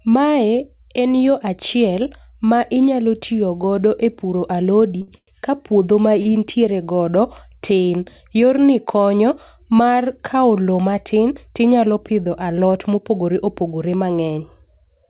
Mae en yo achiel ma inyalo tiyo godo e puro alodi ka puodho ma intiere godo tin. Yorni konyo ,mar kawo lowo matin to inyalo pidho alot mopogore opogore mang'eny.